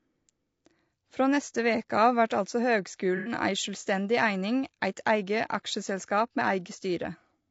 Frå neste veke av vert altså høgskulen ei sjølvstendig eining, eit eige aksjeselskap med eige styre.